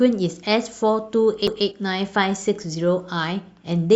IS S four two eight nine five six Zero I and